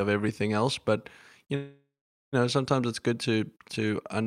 of everything else, but you know, sometimes it's good to to